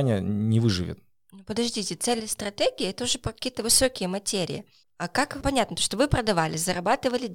не выживет. Ну, подождите, цели стратегии это уже какие-то высокие материи. А как понятно, что вы продавали, зарабатывали